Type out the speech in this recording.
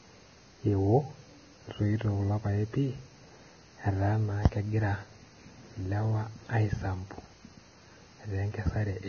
eo etoito kulo paek pii ataa kegira lewa aisambu ataa enkesare